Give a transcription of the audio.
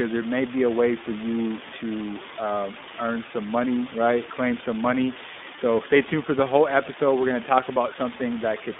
there may be a way for you to um, earn some money, right? Claim some money. So stay tuned for the whole episode. We're going to talk about something that could